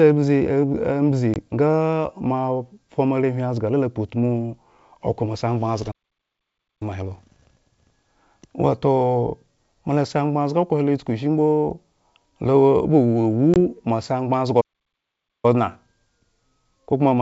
lo bzi ambzi nga moafa moare zga la la kpotmu okhro wato mo a siamgbaŋ zga ma he lo wato mo la. Siangbaŋ zga okhro he lo chukushimbo. lo aba wo iwu moosiangbaŋ zgaodŋa, kokoma